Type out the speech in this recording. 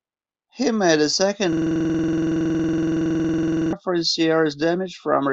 He made a second suffering serious damage from